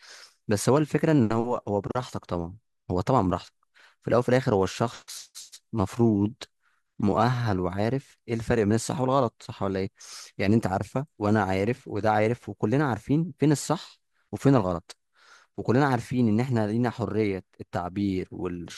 بس هو الفكرة ان هو هو براحتك طبعا هو طبعا براحتك في الاول وفي الاخر هو الشخص مفروض مؤهل وعارف ايه الفرق بين الصح والغلط صح ولا ايه يعني انت عارفة وانا عارف وده عارف وكلنا عارفين فين الصح وفين الغلط وكلنا عارفين ان احنا لينا حرية التعبير